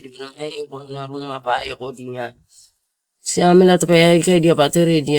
dipalama eko, palama aekodia, siamela tape aikaidia